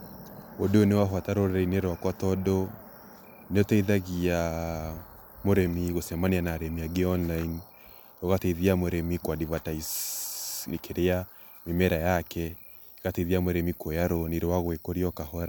Ũndũ ũyũ nĩ wa bata rũrĩrĩ-inĩ rwakwa tondũ nĩ ũteithagia mũrĩmi gũcemania na arĩmi angĩ online. ũgateithia mũrĩmi kũ advertise kĩrĩa mĩmera yake, ũgateithia mũrĩmi kũoya rũni rwa gwĩkũria o kahora,